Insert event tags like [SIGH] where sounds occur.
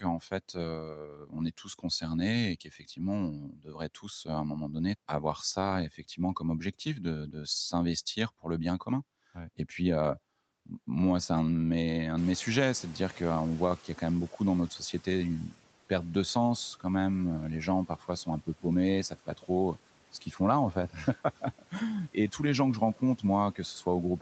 qu'en fait, euh, on est tous concernés et qu'effectivement, on devrait tous, à un moment donné, avoir ça effectivement comme objectif de, de s'investir pour le bien commun. Et puis, euh, moi, c'est un, de mes, un de mes sujets, c'est de dire qu'on voit qu'il y a quand même beaucoup dans notre société une perte de sens quand même. Les gens parfois sont un peu paumés, savent pas trop ce qu'ils font là en fait. [LAUGHS] et tous les gens que je rencontre, moi, que ce soit au groupe